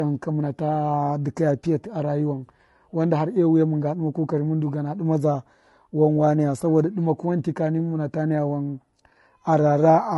chanhṫ ka muna ta dukaya pṫati a ruyiwan wanda hare wiya mun ga dṫma kokori mun du gana dṫma zda wan wane ya saboda dṫmakṫ wan lṫ kani mun muna ta naya wan a ran ra